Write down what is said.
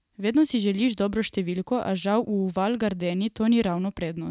Vedno si želiš dobro številko, a žal v Val Gardeni to ni ravno